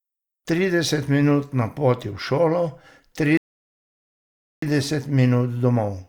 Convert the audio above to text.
Trideset minut na poti v šolo, trideset minut domov.